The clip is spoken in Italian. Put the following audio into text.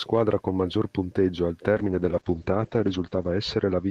squadra con maggior punteggio al termine della puntata risultava essere la